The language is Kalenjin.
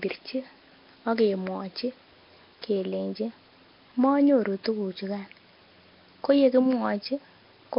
kebirchin akemwochi kelenchi manyoru tuguchukan koyekimwochi